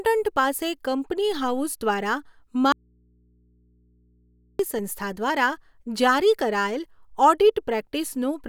પાસે company house દ્વારા સંસ્થા દ્વારા જારી કરાયેલ ઓડિટ પ્રેક્ટિસનું